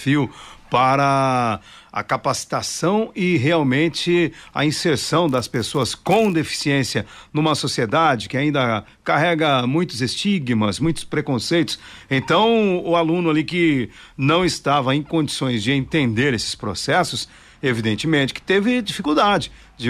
para a capacitação e realmente a inserção das pessoas com deficiência numa sociedade que ainda carrega muitos estigmas, muitos preconceitos. Então, o aluno ali que não estava em condições de entender esses processos, evidentemente que teve dificuldade